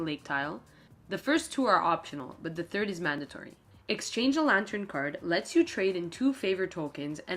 lake tile. The first two are optional, but the third is mandatory. Exchange a lantern card lets you trade in two favor tokens and